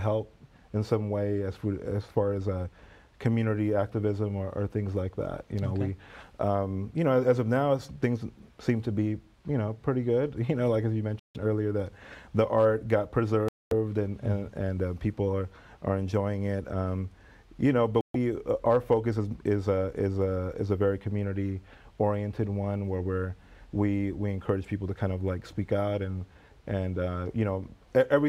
help in some way as as far as uh, community activism or, or, things like that. You know, okay. we um, you know as of now things seem to be you know pretty good. You know, like as you mentioned earlier, that the art got preserved and mm. and, and uh, people are are enjoying it. Um, you know, but we uh, our focus is is a uh, is a is a very community oriented one where we're we we encourage people to kind of like speak out and and uh, you know everything